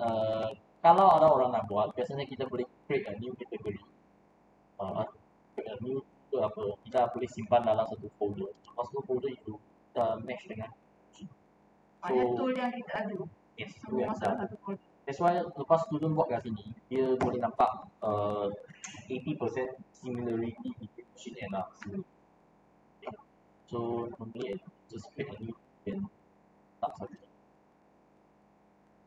uh, kalau ada orang nak buat, biasanya kita boleh create a new category. Uh, a new tu apa? Kita boleh simpan dalam satu folder. Lepas tu folder itu kita match dengan. So, ada tool yang kita ada. Yes, so, yang masalah satu folder. That's why lepas student buat kat sini, dia boleh nampak uh, 80% similarity between machine and uh, So from there, just pick a new and start searching.